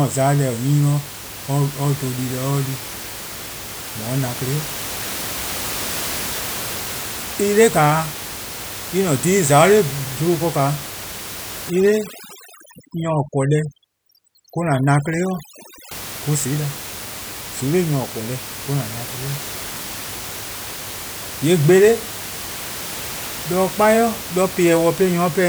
:an :za 'o deh :an 'nyi 'nynor or 'ye di-deh dhen or 'ye di, :mor or na-a' 'klei', en 'dae:, en-' dhih en :za-a' dha 'bluhba ken, en 'da nyor :or 'ble-a deh or-: :an na 'klei', ka :soon'+ 'da, :soon' 'da nyor :or 'ble-a deh or-: 'an na klei'. :yee' gbe 'da, 'de 'kpa 'worn 'i 'pebeh'eh :weh 'de